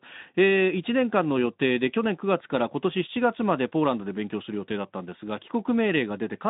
えー、1年間の予定で去年9月から今年7月までポーランドで勉強する予定だったんですが帰国命令が出て帰